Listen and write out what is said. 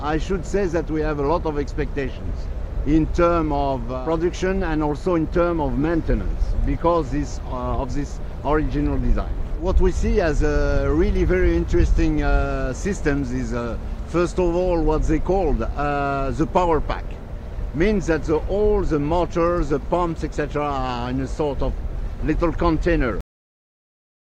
I should say that we have a lot of expectations in terms of uh, production and also in terms of maintenance because this, uh, of this original design. What we see as a really very interesting uh, systems is uh, first of all what they called the power pack means that the, all the motors, the pumps etc are in a sort of little container